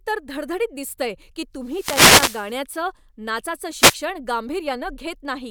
तर धडधडीत दिसतंय की तुम्ही त्यांच्या गाण्याचं, नाचाचं शिक्षण गांभीर्यानं घेत नाही.